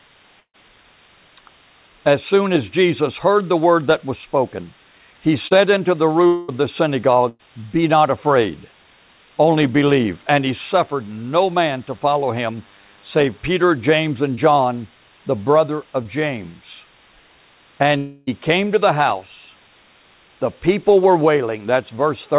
as soon as Jesus heard the word that was spoken, he said unto the ruler of the synagogue, Be not afraid, only believe. And he suffered no man to follow him, save Peter, James, and John, the brother of James. And he came to the house. The people were wailing. That's verse